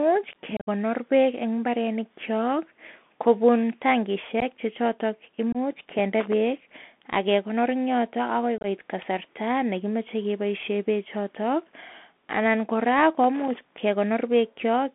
Imuch kekonor beek eng imbarenik chok kobun tangishek chechoto kemuch kinde beek, agekonor eng yotok agoi koit kasrta nekimachei akeboishe bechotok, anan kora kemuch kekonor beek chok